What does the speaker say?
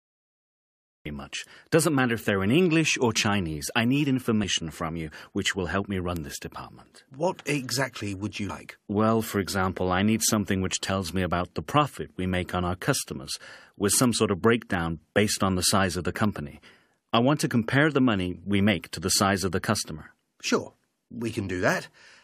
me much. Doesn't matter if they're in English or Chinese. I need information from you, which will help me run this department. What exactly would you like? Well, for example, I need something which tells me about the profit we make on our customers, with some sort of breakdown based on the size of the company. I want to compare the money we make to the size of the customer. Sure, we can do that.